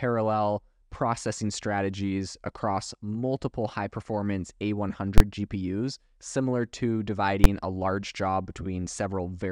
parallel processing strategies across multiple high performance A100 GPUs, similar to dividing a large job between several very